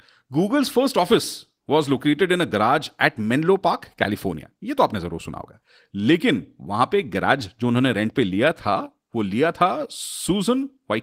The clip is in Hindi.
Google's first office was located in a garage at Menlo Park California ये तो आपने जरूर सुना होगा लेकिन वहां पे गराज जो उन्होंने रेंट पे लिया था वो लिया था सुजन